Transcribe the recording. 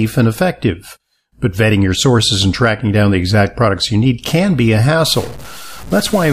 and effective. But vetting your sources and tracking down the exact products you need can be a hassle. That's why I'm